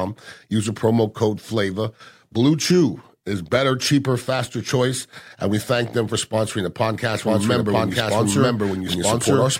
Use a promo code FLAVA. Blue Chew is better, cheaper, faster choice. And we thank them for sponsoring the podcast. Remember, when you sponsor, when you support our